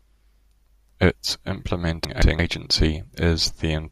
Its implementing agency is the